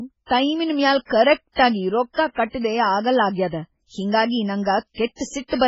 thiamine ಮ್ಯಾಲ್‌ ಕರೆಕ್ಟಾಗಿ ರೊಕ್ಕಾ ಕಟ್ಟದೇ ಆಗಲ್ಲಾಗ್ಯಾದ ಹಿಂಗಾಗಿ ನಂಗ ಕೆಟ್‌ ಸಿಟ್‌